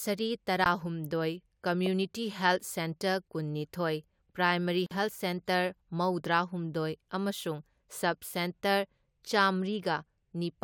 ꯇꯔꯥꯍꯨꯝꯗꯣꯢ, community health centre ꯀꯨꯟꯅꯤꯊꯣꯢ, primary health centre ꯃꯧꯗ꯭ꯔꯥ ꯍꯨꯝꯗꯣꯢ ꯑꯃꯁꯨꯡ ꯁꯕ ꯁꯦꯟꯇꯔ ꯆꯥꯝꯃ꯭ꯔꯤꯒ ꯅꯤꯄꯥꯜ